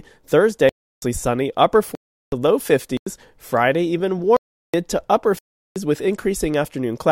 Thursday, mostly sunny, upper 40s to low 50s. Friday, even warmer, mid to upper 50s with increasing afternoon